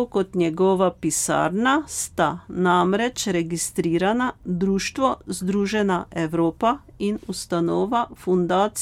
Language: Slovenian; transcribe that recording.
kot njegova pisarna sta namreč registrirana Društvo združena Evropa in ustanova Fundacija